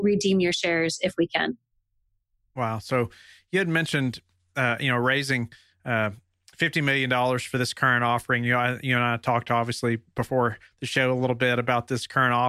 redeem your shares if we can. Wow. So you had mentioned, uh, you know, raising uh, fifty million dollars for this current offering. You, know, I, you and I talked obviously before the show a little bit about this current